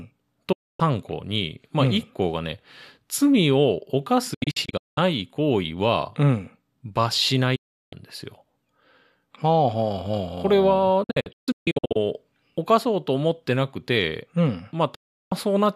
3項に、まあ1項がね、うん、罪を犯す意思がない行為は、うん。罰しないんですよ。これはね、罪を犯そうと思ってなくて、うん、まあたそうなっ